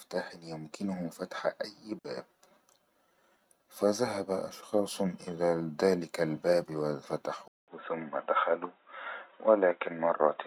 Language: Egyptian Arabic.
مفتاح يمكنه فتح أي باب فزهب أشخاص إلى ذلك الباب وفتحوه سم دخلوا ولكن مرة